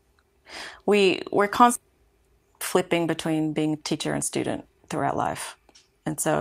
we we're constantly flipping between being teacher and student throughout life, and so